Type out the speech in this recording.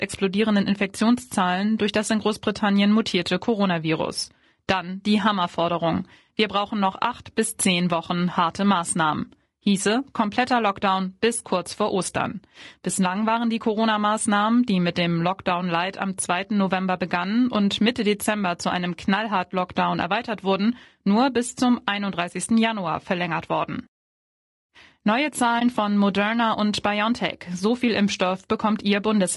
explodierenden Infektionszahlen durch das in Großbritannien mutierte Coronavirus. Dann die Hammerforderung. Wir brauchen noch acht bis zehn Wochen harte Maßnahmen. Hieße kompletter Lockdown bis kurz vor Ostern. Bislang waren die Corona-Maßnahmen, die mit dem Lockdown Light am 2. November begannen und Mitte Dezember zu einem knallhart Lockdown erweitert wurden, nur bis zum 31. Januar verlängert worden. Neue Zahlen von Moderna und BioNTech. So viel Impfstoff bekommt ihr Bundesland.